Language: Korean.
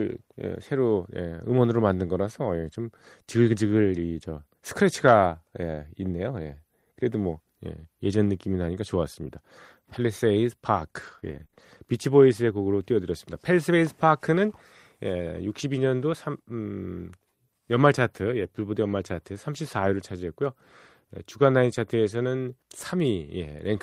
예, 새로 예, 음원으로 만든 거라서 예, 좀 지글지글 이저 스크래치가 예, 있네요. 예. 그래도 뭐 예, 예전 느낌이 나니까 좋았습니다. 팰리세이즈 파크 예. 비치보이스의 곡으로 띄워드렸습니다. 팰리세이즈 파크는 예, 62년도 3, 음, 연말 차트, 예, 빌보드 연말 차트 34위를 차지했고요. 예, 주간 라인 차트에서는 3위 예,